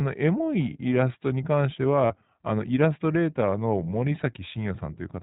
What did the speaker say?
の、エモいイラストに関しては、あのイラストレーターの森崎真也さんという方